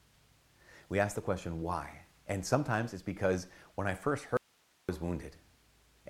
We ask the question, why? And sometimes it's because when I first heard was wounded.